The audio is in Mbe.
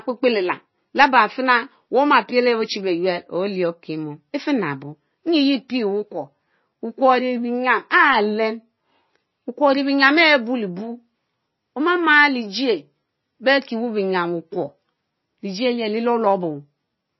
kpekpe lelam laba fina weh oma piel ehh finabn ochibeyuel, olyieh okimo efinabo emyi yeah pie wukworr, bekworr aré benyam are lean, bekwor aré béé nyian are bullibuh omama lyiel bekiewel bi myian bekworr, lejiel ellieh léé lorlor bo,